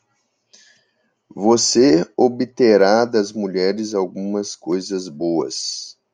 Você obterá das mulheres algumas coisas boas.